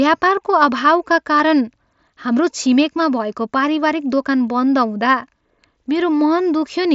व्यापारको अभावका कारण हाम्रो छिमेकमा भएको पारिवारिक दोकान बन्द हुँदा मेरो मन दुख्यो